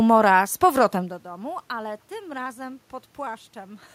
humora z powrotem do domu, ale tym razem pod płaszczem.